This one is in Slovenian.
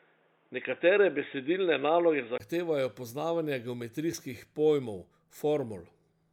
Nekatere besedilne naloge zahtevajo poznavanje geometrijskih pojmov, formul ...